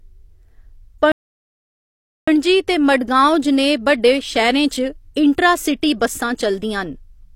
पणजी ते मडगाँव जनेह् बड्डे शैह्‌‌‌रें च इंट्रा सिटी बसां चलदियां न।